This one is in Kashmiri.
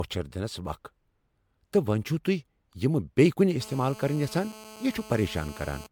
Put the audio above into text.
پوچھر دِنس وق ، تہٕ وۄنۍ چھو تُہۍ یمہٕ بییہ کُنہِ استعمال كرٕنۍ یژھان ۔ یہِ چُھ پریشان كران ۔